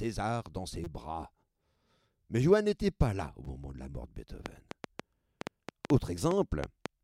César dans ses bras. Mais Johann n'était pas là au moment de la mort de Beethoven. Autre exemple,